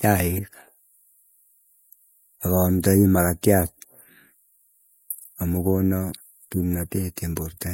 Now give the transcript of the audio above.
chaik. Akaamdai makatiat, amuu kona kimnatet eng porto